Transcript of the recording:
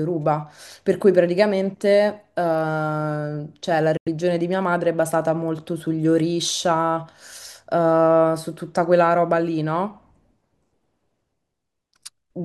Yoruba, per cui praticamente eh, cioè, la religione di mia madre è basata molto sugli Orisha, eh, su tutta quella roba lì, no?